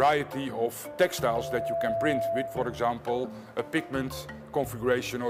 variety of textiles that you can print with, for example, a pigment configuration or